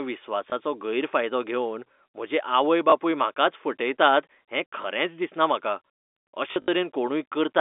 विस्वासाचो गैरफायदो घेवन म्हजे आवय बापूय म्हाकाच फटयतात हें खरेंच दिसना म्हाका. अशे तरेन कोणूय करता